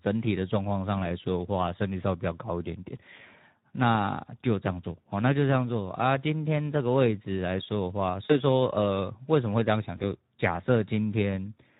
整体的状况上来说的话，胜率稍微比较高一点点，那就这样做，哦，那就这样做啊。今天这个位置来说的话，所说呃，为什么会这样想？就假设今天